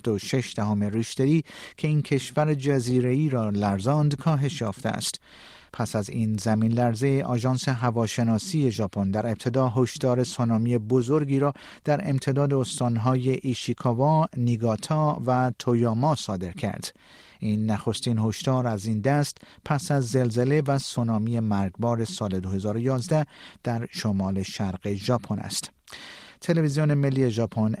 و 6 دهم ریشتری که این کشور جزیره‌ای را لرزاند کاهش یافته است. پس از این زمین لرزه آژانس هواشناسی ژاپن در ابتدا هشدار سونامی بزرگی را در امتداد استانهای ایشیکاوا، نیگاتا و تویاما صادر کرد. این نخستین هشدار از این دست پس از زلزله و سونامی مرگبار سال 2011 در شمال شرق ژاپن است. تلویزیون ملی ژاپن